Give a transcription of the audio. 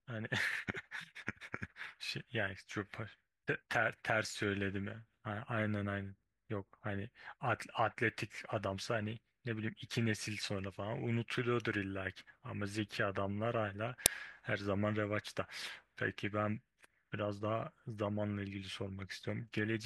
Hani şey, yani çok te- ter, ters söyledim ya. A- Aynen aynen. Yok hani at- atletik adamsa hani ne bileyim iki nesil sonra falan unutuluyordur illa ki. Ama zeki adamlar hala her zaman revaçta. Peki ben biraz daha zamanla ilgili sormak istiyorum. Geleceği